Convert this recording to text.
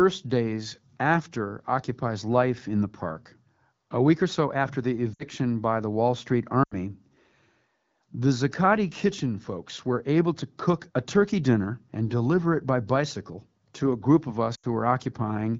first days after Occupy's life in the park, a week or so after the eviction by the Wall Street Army, the Zuccotti kitchen folks were able to cook a turkey dinner and deliver it by bicycle to a group of us who were occupying